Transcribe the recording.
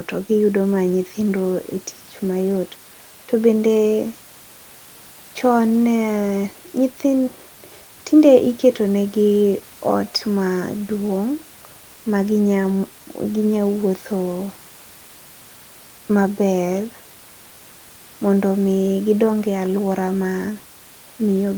to gi yudo ma nyithindo e tich ma yot. To bende chon ne nyithi tinde iketo ne gi ot maduong ma gi nya gi nya wuotho ma ber mondo mi gi dong e aluora ma miyo